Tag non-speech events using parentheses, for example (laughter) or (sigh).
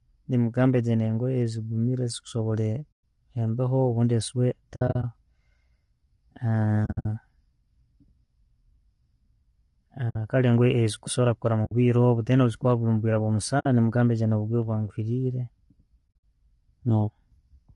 nemugamba aije nengoye ezigumire ezikusobora embeho bundi e'sweater (hesitation) kale engoye ezikusobora kora mubwire obwo. Obwire bwomusana nemugamba aije nobugoye obwanguhire. (unintelligible)